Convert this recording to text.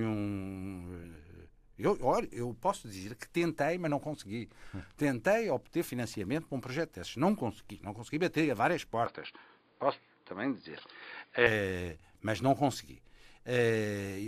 nenhum eu, olha, eu posso dizer que tentei, mas não consegui. Tentei obter financiamento para um projeto desses. Não consegui. Não consegui bater a várias portas. Posso também dizer. É, mas não consegui. É,